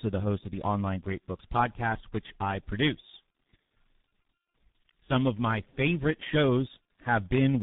the host of the Online Great Books podcast, which I produce. Some of my favorite shows have been